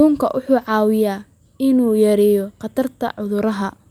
Kalluunku wuxuu caawiyaa inuu yareeyo khatarta cudurrada.